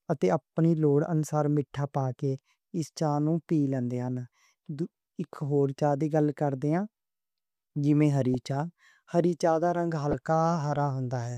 تے اپنے لوڑ مطابق میٹھا پا کے چاء نوں پی لیندے نیں۔ اک ہور چاء دی گل کردے آں جیوں ہری چاء، ایہہ چاء ہرّا ہوندا ہے،